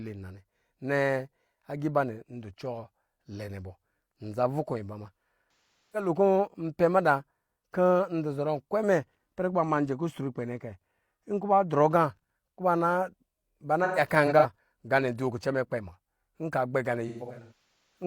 u nanɛ, nɛɛ aga iba nɛ ndɔ cwɔɔ lɛnɛ bɔ nza vukɔn iba muna. kɔ npɛ mada kɔ ndɔ zɔrɔ nkwɛ mɛ ipɛrɛ kɔ ndu zɔrɔ kusrukpɛ nɛ kɛ nkɔ ba drɔ aga kɔ ba na yakan aga gannɛ akpɛ dzo kucɔ mɛ kpɛ muna